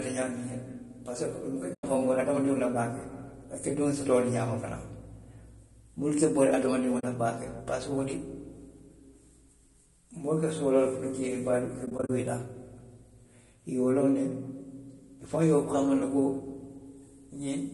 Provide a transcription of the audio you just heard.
ňaamiŋ na, parisiko i buka janfa moolu la, hadamadiŋolu la baake. I ka diŋo soto wo le ňaama fanaŋ. minnu se bataa baake domondiŋ, wolu mu puraalu le ti parisiko wolu. moolu ka soola ka baluu i la. iyoo, niŋ wonteŋ. i faŋo ye wo fahamu le ko, ňiŋ